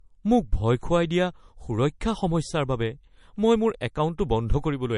মোক ভয় খুৱাই দিয়া সুৰক্ষা সমস্যাৰ বাবে মই মোৰ একাউণ্টটো বন্ধ কৰিবলৈ